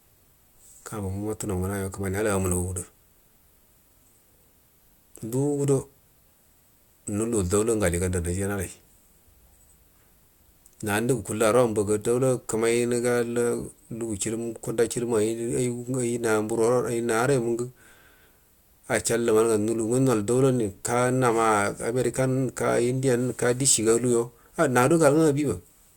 kamun mumatunan nguayo kumani da amumaudu ndu gudu nulu danla aliganda nijinalai nandu gakullu arawa mbaga daala kama inuga ingu chilumi konda chituma ayigu ayi namburu ayi maraimu ngu a chal lumanga nulu nga nol daula nim ka nama american ka inolran dishiga aluyo ha nagudo gal nga abiba